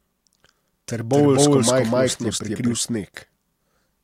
Trboveljsko majhnost je prekril sneg.